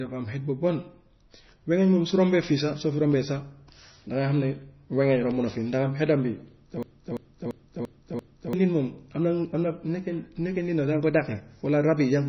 dafa am xet bu bon, wengeñ moomu su rombee fii sax su fi rombee sax dangay xam ne wengeñ romb na fi ndax xetam bi dafa nit moom am na am na nekkee su nekkee nit nag yaa ngi koy daqe walla rab yi yaa ngi